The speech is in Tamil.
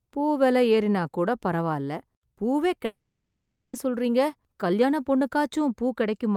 பூ விலை ஏறினா கூட பரவால்ல, பூவே சொல்றீங்க, கல்யாணப் பொண்ணுக்காச்சு பூ கிடைக்குமா?